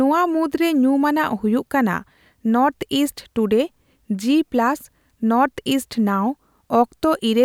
ᱱᱚᱣᱟ ᱢᱩᱫᱽᱨᱮ ᱧᱩᱢᱟᱱᱟᱜ ᱦᱩᱭᱩᱜ ᱠᱟᱱᱟ north east today, G plus, northeast now, ᱚᱠᱛᱚ ᱤᱨᱟᱹᱞ